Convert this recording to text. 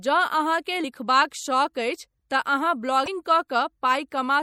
जँ अहाँके लिखबाक शौक अछि तँ अहाँ ब्लॉगिंग कऽ कऽ पाइ कमा